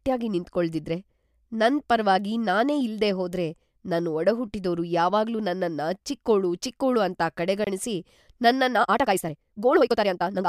ಗಟ್ಯಾಗಿ ನಿಂತ್ಕೊಳ್ದಿದ್ರೆ, ನನ್‌ ಪರವಾಗಿ ನಾನೇ ಇಲ್ದೇ ಹೋದ್ರೆ ನನ್ ಒಡಹುಟ್ಟಿದೋರು ಯಾವಾಗ್ಲೂ ನನ್ನನ್ನ ಚಿಕ್ಕೋಳು ಚಿಕ್ಕೋಳು ಅಂತ ಕಡೆಗಣ್ಸಿ ನನ್ನನ್ನ ಆಟ ಕಾಯಿಸ್ತಾರೆ, ಗೋಳ್‌ ಹುಯ್ಕೋತಾರೆ ಅಂತ ನಂಗ್‌